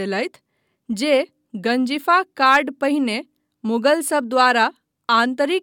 देलथि जे गंजीफा कार्ड पहिने मुगलसभ द्वारा आन्तरिक